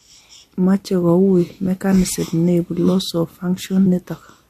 Moche koui mechanism neibu loss of function initok